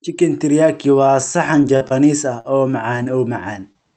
Chicken Teriyaki waa saxan Japanese ah oo macaan oo macaan.